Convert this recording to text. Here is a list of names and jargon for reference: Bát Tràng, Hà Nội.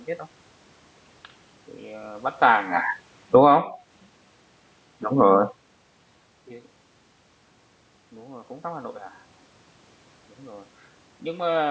biết không? Cái, ờ, Bát Tràng à, đúng không? Đúng rồi, thì đúng rồi, cũng trong Hà Nội à? Đúng rồi. Nhưng mà